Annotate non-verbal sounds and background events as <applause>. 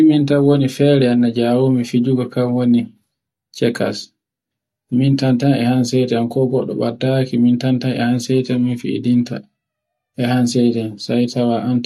mintan fere an najawo mi fijugo kan woni cekas, min tantan e an sede an ko goɗɗo <noise> beddaki mintantan e hansaki e hasete mi fiɗinta. <noise> Sai tawa an